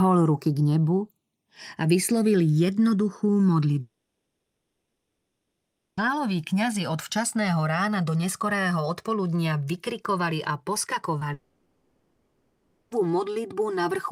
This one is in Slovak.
ruky k nebu a vyslovil jednoduchú modlitbu. bálovi kňazi od včasného rána do neskorého odpoludnia vykrikovali a poskakovali, modlitbu na vrchu